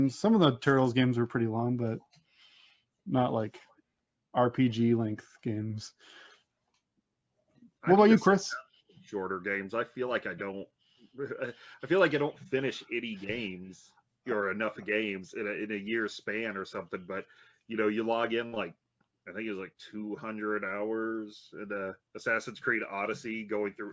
Some of the Turtles games were pretty long, but not like RPG length games. What I about you, Chris? Shorter games. I feel like I don't. I feel like I don't finish any games or enough games in a, in a year span or something. But you know, you log in like I think it was like 200 hours in uh, Assassin's Creed Odyssey, going through